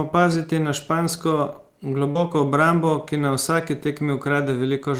paziti na špansko globoko obrambo, ki na vsaki tekmi ukrade veliko